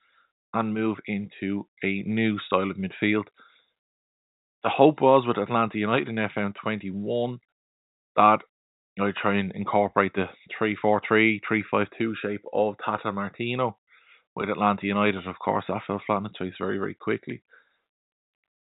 and move into a new style of midfield. The hope was with Atlanta United in FM21 that I try and incorporate the 3 4 3, 3 5 2 shape of Tata Martino with Atlanta United, of course, that fell flat on its face very, very quickly.